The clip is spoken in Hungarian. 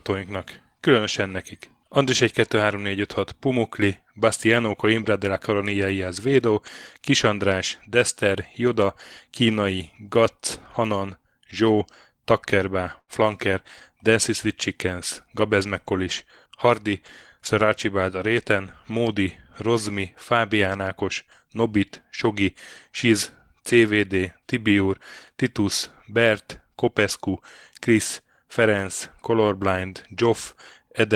támogatóinknak, különösen nekik. Andris 1 2 3 4 5 6 Pumukli, Bastiano Coimbra de la Caronia, Iaz Védó, Kis András, Dester, Joda, Kínai, Gatt, Hanan, Zsó, Takkerbá, Flanker, Dancy with Chickens, Gabez Mekkolis, Hardi, Sir Archibald a réten, Módi, Rozmi, Fábián Ákos, Nobit, Sogi, Siz, CVD, Tibiur, Titus, Bert, Kopescu, Krisz, Ferenc, Colorblind, Joff, Edem,